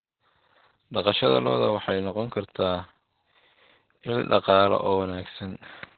Dhaqashada lo'du waxay noqon kartaa il dhaqaale oo wanaagsan.